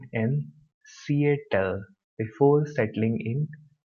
and Seattle before settling in